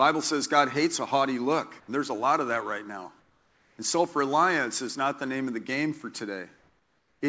Bible says God hates a haughty look. And there's a lot of that right now. And self reliance is not the name of the game for today.